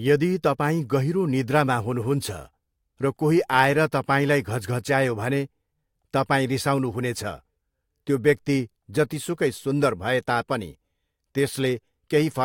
यदि तपाईँ गहिरो निद्रामा हुनुहुन्छ र कोही आएर तपाईँलाई घचघच्यायो भने तपाईं रिसाउनुहुनेछ। त्यो व्यक्ति जतिसुकै सुन्दर भए तापनि त्यसले केही